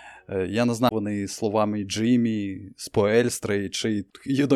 Е, я не знаю, мотивований словами Джиммі, Споельстри чи Юдоніса